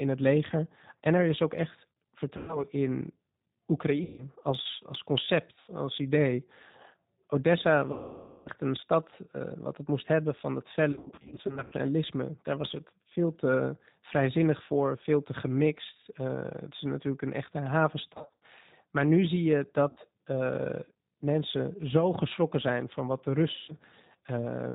in het leger en er is ook echt vertrouwen in Oekraïne als, als concept, als idee. Odessa echt een stad eh, wat het moest hebben van dat felle Oekraïense nationalisme. Daar was het veel te vrijzinnig voor, veel te gemixt. Eh, het is natuurlijk een echte havenstad. Maar nu zie je dat eh, mensen zo geschrokken zijn van wat de Russen